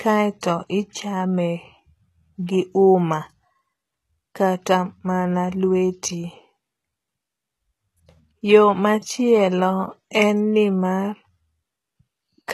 kaeto ichame gi uma kata mana lweti. Yo machielo en ni mar